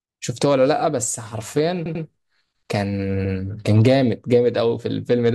شفته ولا لا بس حرفيا كان كان جامد جامد قوي في الفيلم